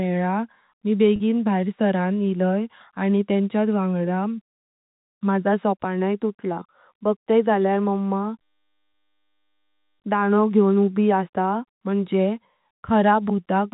मेला मी बेगिनं बाहेर सारन यललो आणि तेंच्यात व्हांगड माझा सोपनाई तुटला। बगताय जळ्यार मम्मा दाणो घेऊन उबी अस मंझे खरा भूताँख